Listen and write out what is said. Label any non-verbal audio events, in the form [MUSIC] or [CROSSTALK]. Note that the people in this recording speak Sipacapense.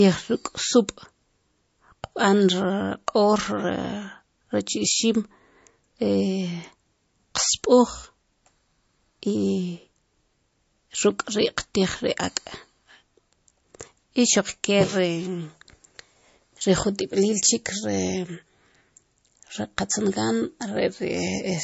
ruk' sub' qb'an ri q'oor rech ixiim [HESITATION] tqsb'uj i ruk' ri qtij ri ak' i xuq ke ri ri jun tib'lil chik ri ri qatz ngaan are ri